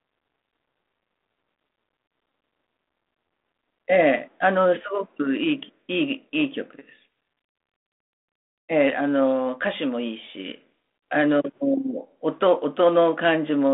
えあの、すごくいい、いい、いい曲です。ええ、あの、歌詞もいいし、あの、音、音の感じも